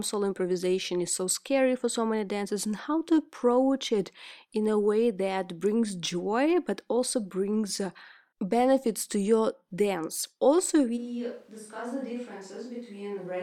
solo improvisation is so scary for so many dancers and how to approach it in a way that brings joy but also brings uh, benefits to your dance. Also, we discussed the differences between